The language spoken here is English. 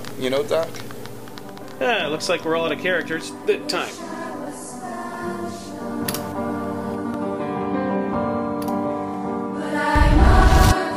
You know, Doc? Yeah, looks like we're all out of characters. Time.